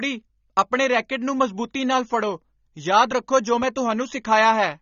ਕੁੜੀ, ਆਪਣੇ ਰੈਕੇਟ ਨੂੰ ਮਜ਼ਬੂਤੀ ਨਾਲ ਫੜੋ ਯਾਦ ਰੱਖੋ ਜੋ ਮੈਂ ਤੁਹਾਨੂੰ ਸਿਖਾਇਆ ਹੈ